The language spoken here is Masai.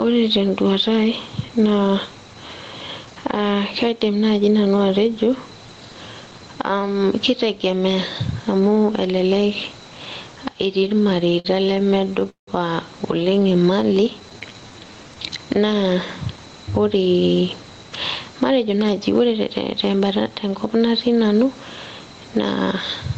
Ore tenduata ai naa uh kaidim nanu atejo umh kitegemeya amu elelek etii irmareita lemedupa oleng' imali naa oree matejo naaji ore te tembata tenkop natii nanu naa